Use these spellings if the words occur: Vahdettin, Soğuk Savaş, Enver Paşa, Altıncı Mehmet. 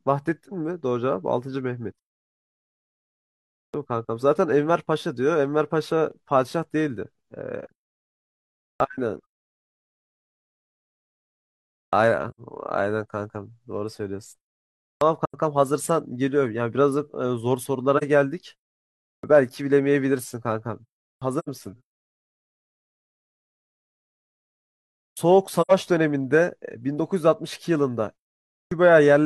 Vahdettin mi? Doğru cevap. Altıncı Mehmet. Değil mi kankam? Zaten Enver Paşa diyor. Enver Paşa padişah değildi. Ee, aynen. Aynen. Aynen kankam. Doğru söylüyorsun. Tamam kankam hazırsan geliyorum. Yani biraz da, e, zor sorulara geldik. Ya belki bilemeyebilirsin kankam. Hazır mısın? Soğuk Savaş döneminde e, 1962 yılında Küba'ya